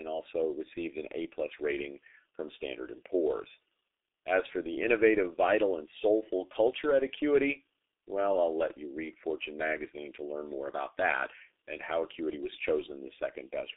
and also received an A plus rating from Standard & Poor's. As for the innovative, vital, and soulful culture at Acuity, well, I'll let you read Fortune magazine to learn more about that and how Acuity was chosen the second best